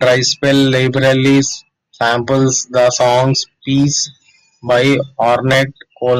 "Dryspell" liberally samples the song "Peace" by Ornette